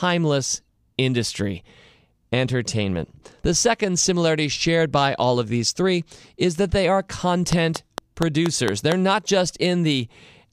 timeless industry entertainment. The second similarity shared by all of these three is that they are content producers. They're not just in the